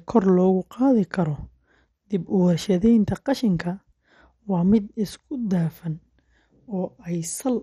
kor loogu qaadi karo dib u warshadaynta qashinka waa mid isku dhafan oo ay sal